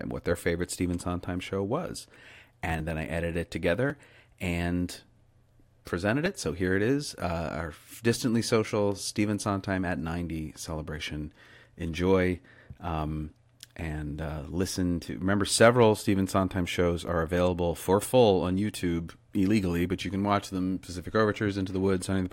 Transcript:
what their favorite Stephen Sondheim show was. And then I edited it together and presented it. So here it is uh, our distantly social Stephen Sondheim at 90 celebration. Enjoy. Um, and uh, listen to. Remember, several Stephen Sondheim shows are available for full on YouTube illegally, but you can watch them. Pacific Overtures, Into the Woods, Sunday in the